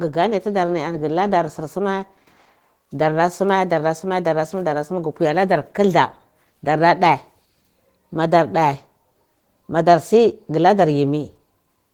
gone tudarani gu ladar sursume dar dasume dardasume dardasume gu mpwi aladar kilda darde ta madarthe madarsi guladar yimi